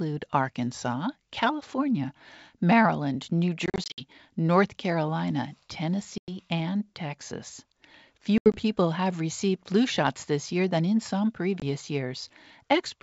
Arkansas, California, Maryland, New Jersey, North Carolina, Tennessee, and Texas. Fewer people have received flu shots this year than in some previous years. Experts